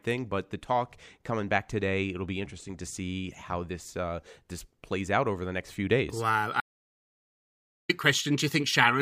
thing. But the talk coming back today, it'll be interesting to see how this uh, this plays out over the next few days. Wow! quick question: Do you think Sharon's